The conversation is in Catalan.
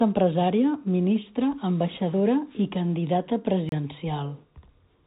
empresària, ministra, ambaixadora i candidata presidencial.